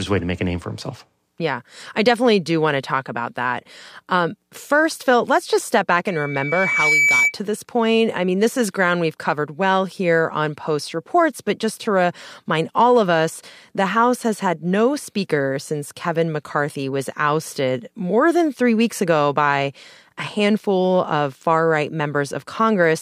his way to make a name for himself. Yeah, I definitely do want to talk about that. Um, first, Phil, let's just step back and remember how we got to this point. I mean, this is ground we've covered well here on Post Reports, but just to remind all of us, the House has had no speaker since Kevin McCarthy was ousted more than three weeks ago by a handful of far right members of Congress.